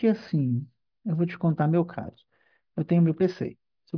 assim, eu vou te contar meu caso. Eu tenho meu PC. Se eu